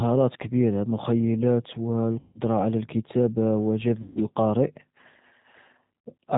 مهارات كبيرة مخيلات والقدرة على الكتابة، وجذب القارئ.